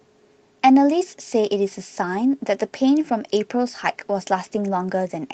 analysts say it is a sign that the pain from April's hike was lasting longer than